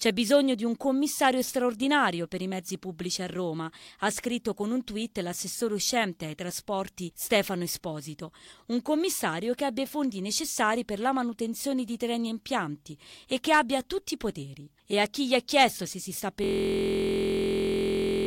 C'è bisogno di un commissario straordinario per i mezzi pubblici a Roma, ha scritto con un tweet l'assessore uscente ai trasporti Stefano Esposito. Un commissario che abbia i fondi necessari per la manutenzione di treni e impianti e che abbia tutti i poteri e a chi gli ha chiesto se si sta